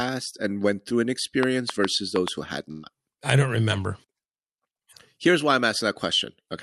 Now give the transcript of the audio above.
past and went through an experience versus those who had not? I don't remember. Here's why I'm asking that question, okay?